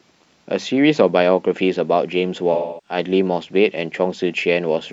a series of biographies about James Wong Aidli Mosbit and Chong Tze Chien was